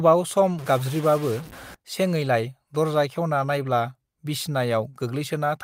गोबाव सम गाबज्रिबाबो सेङैलाय दरजा खेवना नायब्ला बिसनायाव गोग्लैसोना